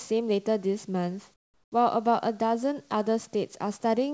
same later this month while about a dozen other states are studying